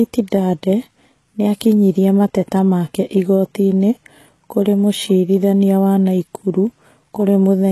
Tindande nĩakinyirie mateta maake igotiinĩ kũrĩ mũcirithanĩa wa Naikuru kũri mũthenya